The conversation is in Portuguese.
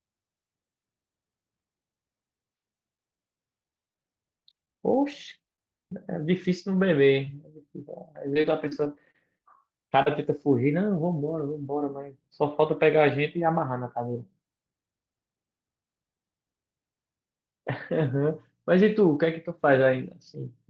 Poxa, é difícil não beber. É difícil. Às vezes a pessoa, o cara tenta fugir, não, vambora, vambora, mas só falta pegar a gente e amarrar na cadeira. Aham. Mas e tu, o que é que tu faz ainda, assim,